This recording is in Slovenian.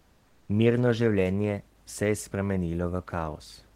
Mirno življenje se je spremenilo v kaos.